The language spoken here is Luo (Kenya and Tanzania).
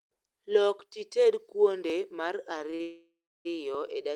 Lok tited kuonde mar ariyo e dakika ariyo